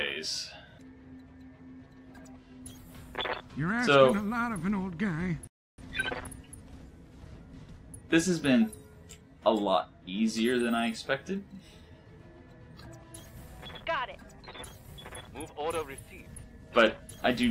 phase. You're asking so, a lot of an old guy. This has been a lot easier than I expected. Got it. Move auto received. But I do